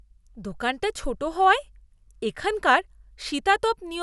দোকানটা ছোট হওয়ায়, এখানকার শীতাতপ